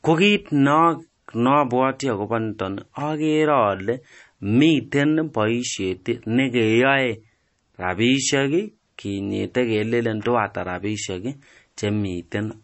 ko kiit neobwoti agobo niton iih ogere ole miten boishet negeyoe rabishek iih kinyite keleln toata rabishek iih chemiten